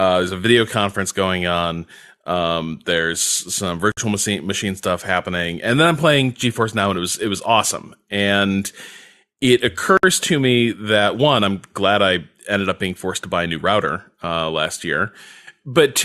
Uh, there's a video conference going on. Um, there's some virtual machine machine stuff happening, and then I'm playing GeForce Now, and it was it was awesome. And it occurs to me that one, I'm glad I ended up being forced to buy a new router uh, last year. But